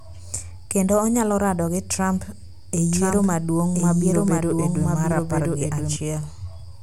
kendo onyalo rado gi Trump e yiero maduong’ ma biro bedo e dwe mar apar gi achiel.